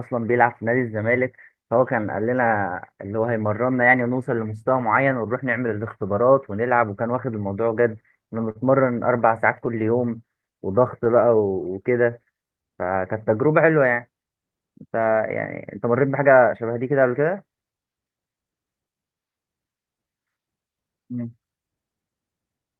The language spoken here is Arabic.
اصلا بيلعب في نادي الزمالك فهو كان قال لنا اللي هو هيمرنا يعني ونوصل لمستوى معين ونروح نعمل الاختبارات ونلعب وكان واخد الموضوع جد كنا بنتمرن اربع ساعات كل يوم وضغط بقى و- وكده فكانت تجربة حلوة يعني انت يعني انت مريت بحاجة شبه دي كده قبل كده؟ مم.